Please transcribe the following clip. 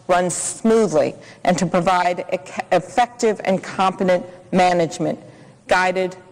run smoothly and to provide effective and competent management guided